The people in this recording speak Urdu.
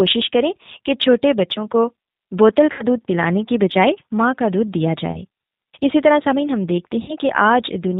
کوشش کریں کہ چھوٹے بچوں کو بوتل دودھ پلانے کی بجائے ماں کا دودھ دیا جائے اسی طرح سامعین ہم دیکھتے کہ آج دنیا